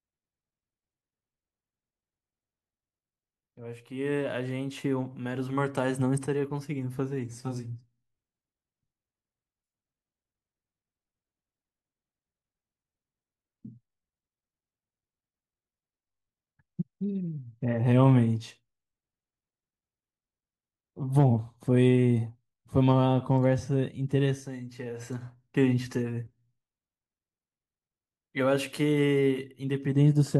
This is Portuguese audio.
Eu acho que a gente, o- meros mortais, não estaria conseguindo fazer isso sozinho. Hum. É, realmente. Bom, foi, foi uma conversa interessante essa que a gente teve. Eu acho que, independente do